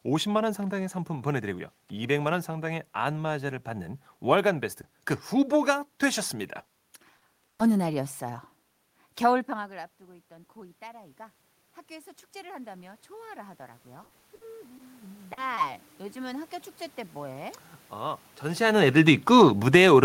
50만 원 상당의 상품 보내드리고요. 200만 원 상당의 안마자를 받는 월간 베스트 그 후보가 되셨습니다. 어느 날이었어요. 겨울 방학을 앞두고 있던 고이 딸아이가 학교에서 축제를 한다며 초화를 하더라고요. 딸, 요즘은 학교 축제 때 뭐해? 어, 전시하는 애들도 있고 무대에 오르는